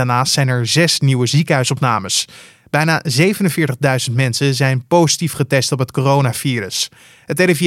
daarnaast zijn er zes nieuwe ziekenhuisopnames. Bijna 47.000 mensen zijn positief getest op het coronavirus. Het RIVM